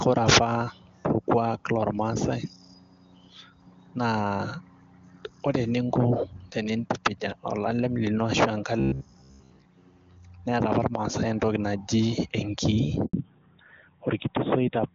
ore apa orkuaak loormaasae naa ore eninko tenintipij olalem lino ashu enkalem, neeta apa irmaasae entoki naijo enkii. orkiti soit